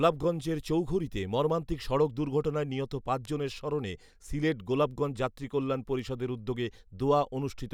গোলাপগঞ্জের চৌঘরীতে মর্মান্তিক সড়ক দূর্ঘটনায় নিহত পাঁচ জনের স্মরণে সিলেট গোলাপগঞ্জ যাত্রী কল্যাণ পরিষদের উদ্যোগে দোয়া অনুষ্ঠিত